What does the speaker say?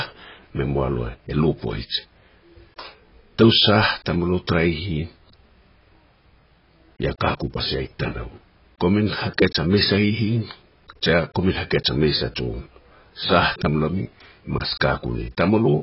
me moa lo elo poij. Tou sah tamulo tara hihin ia ka ku pas ia i tanou. Komin hakej a mes a hihin, jia komin hakej a mes a jon. Sah tamlomi mas kaku ni tamulo,